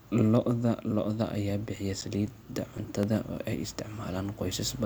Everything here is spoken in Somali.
Lo'da lo'da ayaa bixiya saliidda cuntada oo ay isticmaalaan qoysas